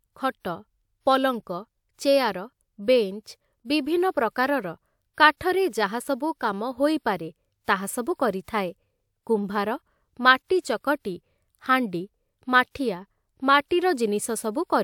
ଖଟ ପଲଙ୍କ chair bench ବିଭିନ୍ନ ପ୍ରକାରର କାଠରେ ଯାହାସବୁ କାମ ହୋଇପାରେ ତାହା ସବୁ କରିଥାଏ । କୁମ୍ଭାର ମାଟି ଚକଟି ହାଣ୍ଡି ମାଠିଆ ମାଟିର ଜିନିଷ ସବୁ